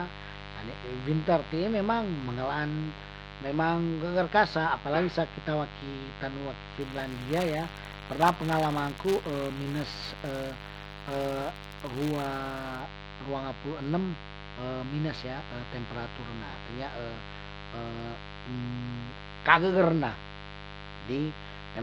winter tin memang mengelan memang geger kasa apalagi saki ta waki tanua ki finlandia ya, pernah pengalaman ku mines rua ngapulu enam mines ya temperaturnya kagegerna di